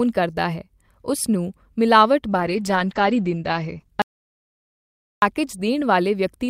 ਕਰਦਾ ਹੈ, ਉਸ ਨੂੰ ਮਿਲਾਵਟ ਬਾਰੇ ਜਾਣਕਾਰੀ ਦਿੰਦਾ ਹੈ ਪੈਕੇਜ ਦੇਣ ਵਾਲੇ ਵਿਅਕਤੀ